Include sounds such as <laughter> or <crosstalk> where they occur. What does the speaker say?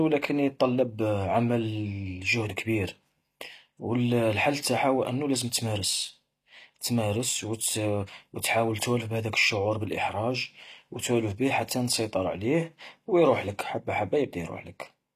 ولكن يتطلب عمل <hesitation> جهد كبير، والحل تاعها هو أنو لازم تمارس، تمارس وت-تحاول توالف بهذاك الشعور بالإحراج، وتوالف به حتان تسيطر عليه ويروحلك حبا حبا يبدا يروحلك.